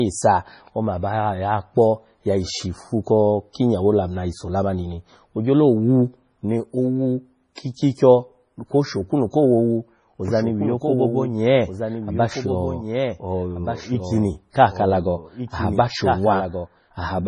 yi sa ome aba ya kpo shifu kok inyawo na ayi sola mani ni, ogyola wu, ni owu ki ikyikyo, osho okwunu ko wowu, oza ni wiyo ko bobo nyee, aba sho ikiyini ka ka alago, aha ba sho onwa, aha